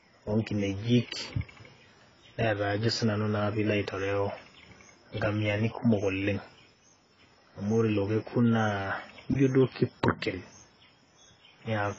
onkinejik, neeta ajo sinanu naa pilo aitereu nkamiani kumok oleng'. Amu ore ilo kekun naa, ijo duo kipurkel, neeku